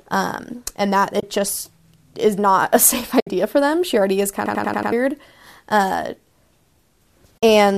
um, and that it just is not a safe idea for them. She already is kind weird. Uh, and